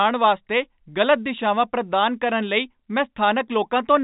ਜਾਣ ਵਾਸਤੇ ਗ਼ਲਤ ਦਿਸ਼ਾਵਾਂ ਪ੍ਰਦਾਨ ਕਰਨ ਲਈ ਮੈਂ ਸਥਾਨਕ ਲੋਕਾਂ ਤੋਂ